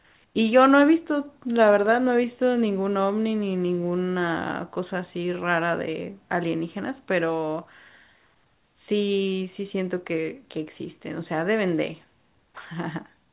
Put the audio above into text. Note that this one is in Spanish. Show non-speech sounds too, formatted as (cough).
y yo no he visto, la verdad, no he visto ningún ovni ni ninguna cosa así rara de alienígenas, pero sí, sí siento que, que existen, o sea, deben de. (laughs)